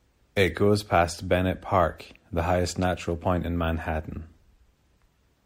It goes past Bennett Park, the highest natural point in Manhattan.